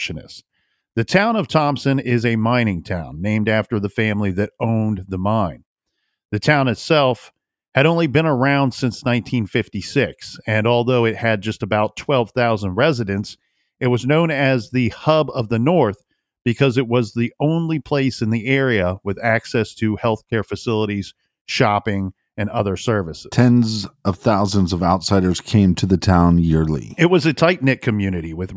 The town of Thompson is a mining town named after the family that owned the mine. The town itself had only been around since 1956, and although it had just about 12,000 residents, it was known as the Hub of the North because it was the only place in the area with access to healthcare facilities shopping, and other services. Tens of thousands of outsiders came to the town yearly. It was a tight knit community with